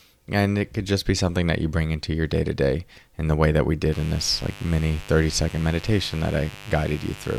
And it could just be something that you bring into your day to day in the way that we did in this like mini 30 second meditation that I guided you through,